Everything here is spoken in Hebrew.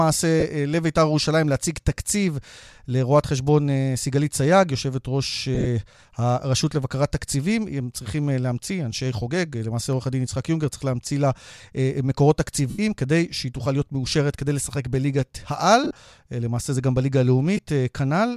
למעשה לבית"ר ירושלים להציג תקציב לרואת חשבון אה, סיגלית סייג, יושבת ראש אה, הרשות לבקרת תקציבים. הם צריכים אה, להמציא, אנשי חוגג, למעשה עורך הדין יצחק יונגר צריך להמציא לה מקורות תקציביים כדי שהיא תוכל להיות מאושרת כדי לשחק בליגת העל. למעשה זה גם בליגה הלאומית, כנ"ל.